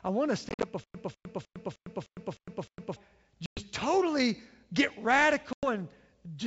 I want to stand up before just totally get radical and